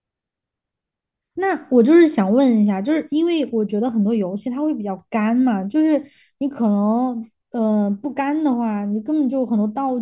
那我就是想问一下，就是因为我觉得很多游戏它会比较干嘛，就是你可能，呃，不干的话，你根本就很多道